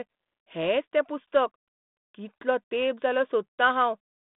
हेंच तें पुस्तक! कितलो तेंप जालो सोदतां हांव.